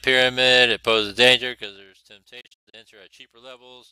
pyramid. It poses a danger because there's temptation to enter at cheaper levels.